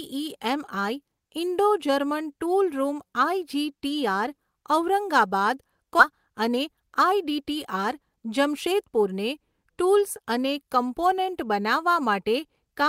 IDEMI, Indo German tool room IGTR, Aurangabad, અને IDTR, જમશેદપુરને tools અને કમ્પોનેન્ટ બનાવવા માટે